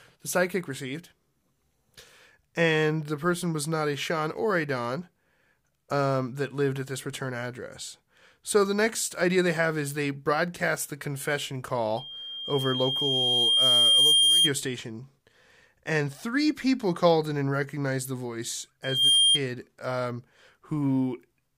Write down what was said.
the psychic received, and the person was not a Sean or a Don um, that lived at this return address. So the next idea they have is they broadcast the confession call over local uh, a local radio station, and three people called in and recognized the voice as this kid um, who